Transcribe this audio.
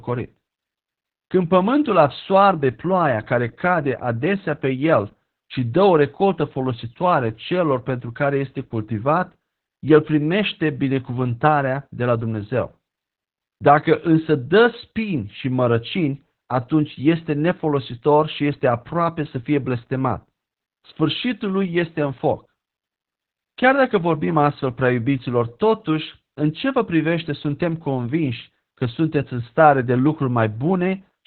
bagiocorit. Când pământul absoarbe ploaia care cade adesea pe el și dă o recoltă folositoare celor pentru care este cultivat, el primește binecuvântarea de la Dumnezeu. Dacă însă dă spini și mărăcini, atunci este nefolositor și este aproape să fie blestemat. Sfârșitul lui este în foc. Chiar dacă vorbim astfel, prea iubiților, totuși, în ce vă privește, suntem convinși că sunteți în stare de lucruri mai bune